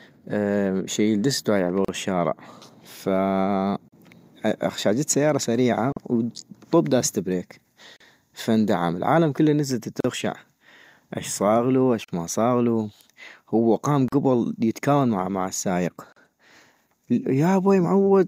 ، شيل دست وعيعبغ الشارع - فا-اغشع جت سيارة سريعة وطب داست بريك فاندعم - العالم كلا نزلت دتغشع اش صاغلو اش ما صاغلو هو قام كبل ديتكاون مع السايق ، يابا يمعود